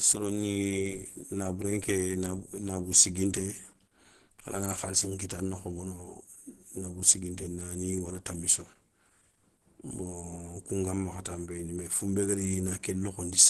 soro gni nabouré nké nabour nabourou siginté hara ngana khalssi nkita ani khobone nabour siginté nani wala tamisso. bon kounga makha ta ben ibé founbé gadi na ké lokhondi